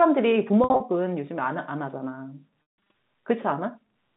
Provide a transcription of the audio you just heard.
사람들이 부먹은 요즘에 안, 하- 안 하잖아. 그렇지 않아?